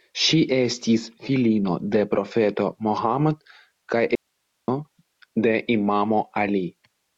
Ŝi estis filino de profeto Mohammad kaj de imamo Ali.